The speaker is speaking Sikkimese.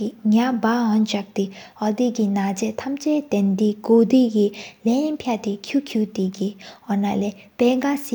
གི ནེག་པ ཧོན ཟག་ཏེ། ཨོ དེ་གི ནག་ཟེ་ཆུ་ཐམ་ཆ ཐེན་དི༹ གི། ཀོ་ འདིའི ལྷྱམ་པྱ་ཏེ་གི ཁུ་ཁུ་ཐི། ཨུ་ན་ལེ་པེ་གྱ་